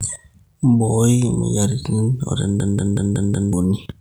Mbooi imoiarirrin otenebo nkukunik.